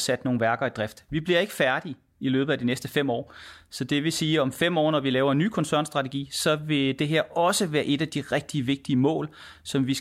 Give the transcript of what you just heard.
sat nogle værker i drift. Vi bliver ikke færdige i løbet af de næste fem år. Så det vil sige, at om fem år, når vi laver en ny koncernstrategi, så vil det her også være et af de rigtig vigtige mål, som vi